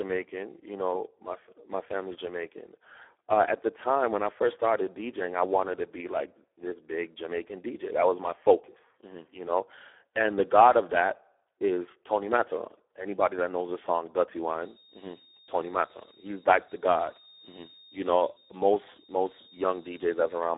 Jamaican, you know, my my family's Jamaican uh, at the time when I first started DJing, I wanted to be like this big Jamaican DJ. That was my focus, mm-hmm. you know. And the god of that is Tony Matterhorn. Anybody that knows the song "Dutty Wine," mm-hmm. Tony Matterhorn. He's like the god. Mm-hmm. You know, most most young DJs that's around